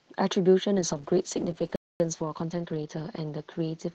attribution is of great significance for A content creator and the creative